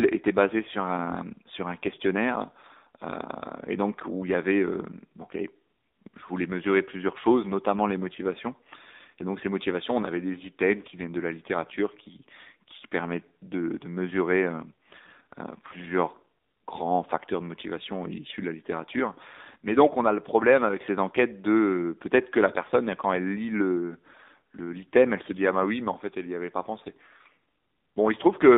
était basée sur un sur un questionnaire, et donc où il y avait, donc, il y avait, je voulais mesurer plusieurs choses, notamment les motivations. Et donc ces motivations, on avait des items qui viennent de la littérature, qui, qui permettent de, mesurer euh, euh, plusieurs grands facteurs de motivation issus de la littérature. Mais donc on a le problème avec ces enquêtes de peut-être que la personne, quand elle lit le l'item, elle se dit ah bah oui, mais en fait elle n'y avait pas pensé. Bon, il se trouve